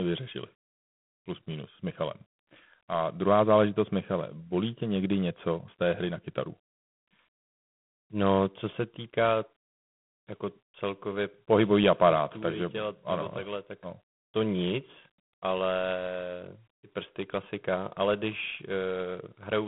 vyřešili. Plus minus s Michalem. A druhá záležitost, Michale, bolí tě někdy něco z té hry na kytaru? No, co se týká jako celkově pohybový aparát, takže dělat, ano, nebo takhle, tak no. to nic, ale ty prsty klasika, ale když uh, hraju